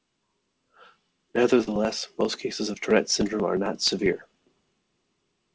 Nevertheless, most cases of Tourette syndrome are not severe.